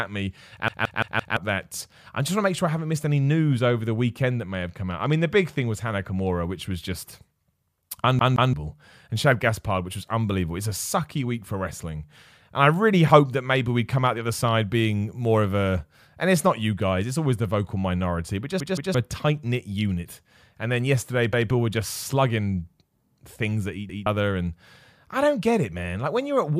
at me, and we'll talk about that. I just want to make sure I haven't missed any news over the weekend that may have come out. I mean, the big thing was Hana Kimura, which was just unbelievable, and Shad Gaspard, which was unbelievable. It's a sucky week for wrestling, and I really hope that maybe we come out the other side being more of a. And it's not you guys; it's always the vocal minority, but just more of a tight knit unit and then yesterday, people were just slugging things at each other. And I don't get it, man. Like when you're at